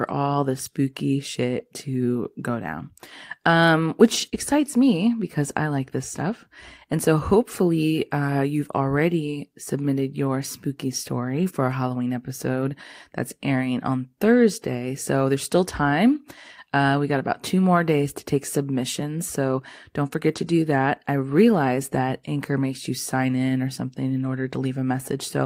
all the spooky shit to go down, um, which excites me because I like this stuff. And so hopefully uh, you've already submitted your spooky story for a Halloween episode that's airing on Thursday. So there's still time. Uh, we got about two more days to take submissions, so don't forget to do that. I realize that Anchor makes you sign in or something in order to leave a message. So